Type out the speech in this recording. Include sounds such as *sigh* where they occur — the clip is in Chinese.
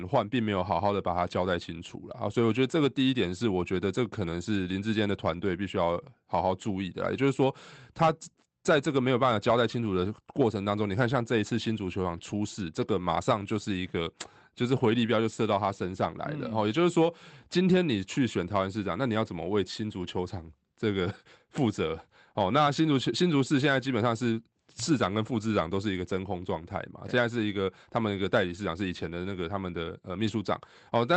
换并没有好好的把它交代清楚了啊！所以我觉得这个第一点是，我觉得这个可能是林志坚的团队必须要好好注意的。也就是说，他在这个没有办法交代清楚的过程当中，你看，像这一次新足球场出事，这个马上就是一个 *tsk* 就是回力标就射到他身上来了，哦，也就是说，今天你去选桃园市长，那你要怎么为新足球场这个负责？哦，那新竹新竹市现在基本上是。市长跟副市长都是一个真空状态嘛，现在是一个他们一个代理市长是以前的那个他们的呃秘书长哦，但